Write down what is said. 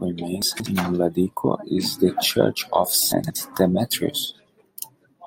remains in Ladiko is the church of Saint Demetrius.